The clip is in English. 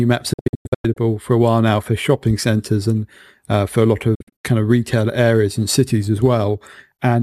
maps have been available for a while now for shopping centres and uh, for a lot of kind of retail areas and cities as well. And